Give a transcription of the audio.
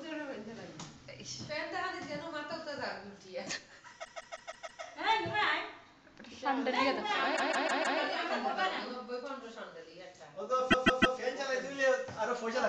fan দেখা দিতে যেন মাথা তো যা গুটিয়া হ্যাঁ ভাই